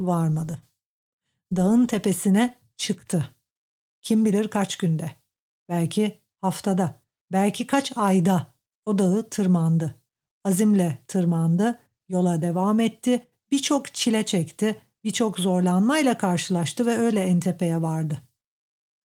varmadı. Dağın tepesine çıktı. Kim bilir kaç günde, belki haftada, belki kaç ayda o dağı tırmandı. Azimle tırmandı, yola devam etti, birçok çile çekti, birçok zorlanmayla karşılaştı ve öyle en tepeye vardı.